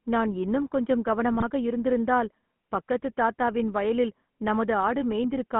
நான் இன்னும் கொஞ்சம் கவனமாக இருந்திருந்தால் பக்கத்து தாத்தாவின் வயலில் நமது ஆடு மேய்ந்திருக்காது